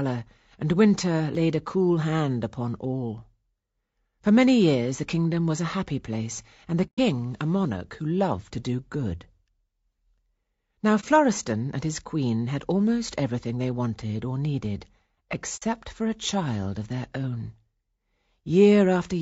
colour and winter laid a cool hand upon all. For many years the kingdom was a happy place, and the king a monarch who loved to do good. Now Florestan and his queen had almost everything they wanted or needed, except for a child of their own. Year after